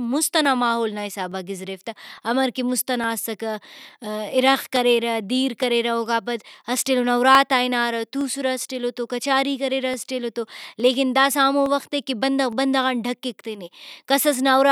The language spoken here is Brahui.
مُست ئنا ماحول نا حسابا گزریف تہ ہمر کہ مُست ئنا اسکہ اِرغ کریرہ دیر کریرہ اوکا پد اسٹ ایلو نا اُراتا ہنارہ توسرہ اسٹ ایلو تو کچاری کریرہ اسٹ ایلو لیکن داسہ ہمو وخت اے کہ بندغ بندغان ڈھکیک تینے کسس نا